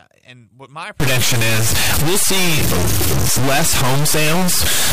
and what my prediction is, we'll see less home sales.